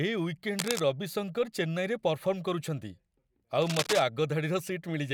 ଏ ୱିକେଣ୍ଡ୍‌ରେ ରବି ଶଙ୍କର ଚେନ୍ନାଇରେ ପରଫର୍ମ କରୁଛନ୍ତି, ଆଉ ମତେ ଆଗ ଧାଡ଼ିର ସିଟ୍